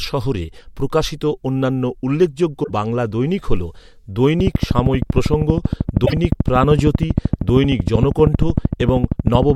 শহরে প্রকাশিত অন্যান্য উল্লেখযোগ্য বাংলা দৈনিক হল, দৈনিক সাময়িক প্রসঙ্গ, দৈনিক প্রাণজ্যোতি, দৈনিক জনকণ্ঠ এবং